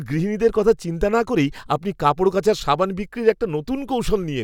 গৃহিণীদের কথা চিন্তা না করেই আপনি কাপড় কাচার সাবান বিক্রির একটা নতুন কৌশল নিয়ে